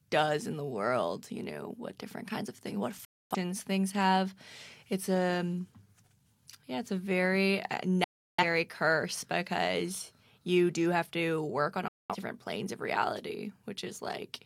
does in the world, you know, what different kinds of things, what functions things have. It's a um, yeah, it's a very uh, necessary curse because you do have to work on all different planes of reality, which is like,